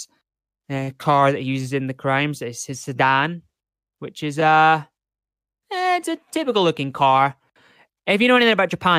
uh, car that he uses in the crimes. It's his sedan, which is a uh, eh, it's a typical looking car. If you know anything about Japan,